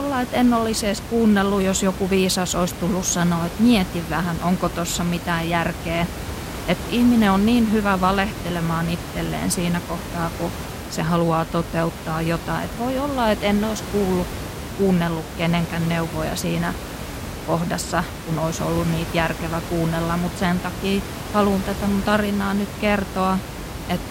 olla, että en olisi edes kuunnellut, jos joku viisas olisi tullut sanoa, että mieti vähän, onko tuossa mitään järkeä. Että ihminen on niin hyvä valehtelemaan itselleen siinä kohtaa, kun se haluaa toteuttaa jotain. Että voi olla, että en olisi kuullut, kuunnellut kenenkään neuvoja siinä kohdassa, kun olisi ollut niitä järkevä kuunnella, mutta sen takia haluan tätä mun tarinaa nyt kertoa, että